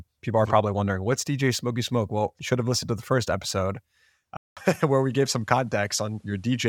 People are probably wondering, what's DJ Smokey Smoke? Well, you should have listened to the first episode uh, where we gave some context on your